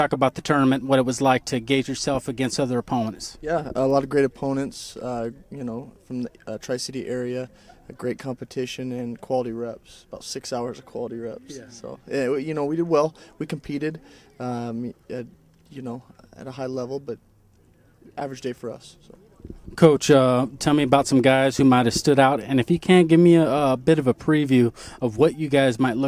talk about the tournament, what it was like to gauge yourself against other opponents. Yeah, a lot of great opponents, uh, you know, from the Tri City area. Great competition and quality reps. About six hours of quality reps. Yeah. So, yeah, you know, we did well. We competed, um, at, you know, at a high level, but average day for us. So. Coach, uh, tell me about some guys who might have stood out, and if you can, give me a, a, bit of a preview of what you guys might